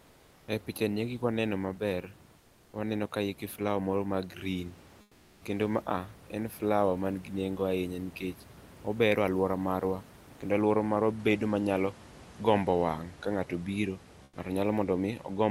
E picha nieki kwa neno maber, waneno kaeki flower moro ma green. Kendo ma a, en flower man gi nengo ahinya nikech obero alwora marwa. Kendo alwora marwa bedo ma nyalo gombo wang', ka ng'ato obiro, ng'ato nyalo mondo mi ogomb